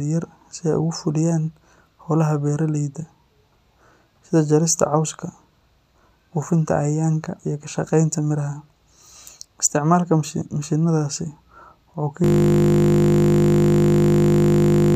yaryar si ay ugu fuliyaan hawlaha beeraleyda sida jarista cawska, buufinta cayayaanka, iyo ka shaqaynta miraha. Isticmaalka mashiinnadaasi wuxuu